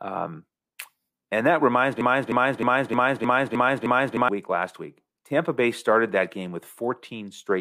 Um, and that reminds me, week last week Tampa Bay started that game with 14 straight